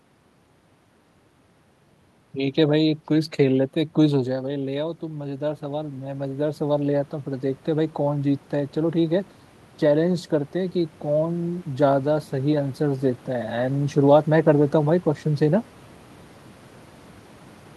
ठीक है भाई एक क्विज खेल लेते हैं क्विज हो जाए भाई ले आओ तुम मजेदार सवाल मैं मजेदार सवाल ले आता हूँ फिर देखते हैं भाई कौन जीतता है चलो ठीक है चैलेंज करते हैं कि कौन ज्यादा सही आंसर्स देता है एंड शुरुआत मैं कर देता हूँ भाई क्वेश्चन से ना